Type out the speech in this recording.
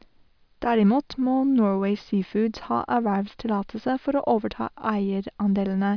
Derimot må Norway Seafoods ha ervervstillatelse for å overta eier-andelene